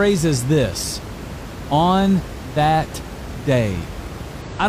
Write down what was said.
phrase is this on that day. I